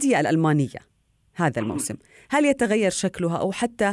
الألمانية هذا الموسم هل يتغير شكلها أو حتى